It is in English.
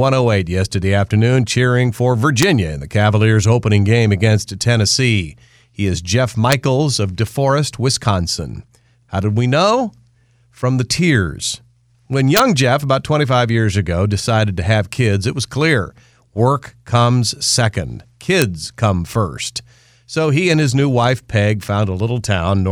108 yesterday afternoon, cheering for Virginia in the Cavaliers' opening game against Tennessee. He is Jeff Michaels of DeForest, Wisconsin. How did we know? From the tears. When young Jeff, about 25 years ago, decided to have kids, it was clear work comes second kids come first. So he and his new wife, Peg, found a little town